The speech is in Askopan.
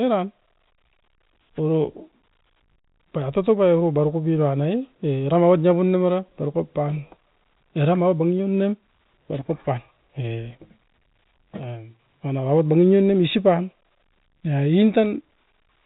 eran, oropa totokai o baroko biran nai eram aut niapun namera daroko pan. Eram au baminion nem baroko pan e, manap aut bangimion nem isop pan ne a intan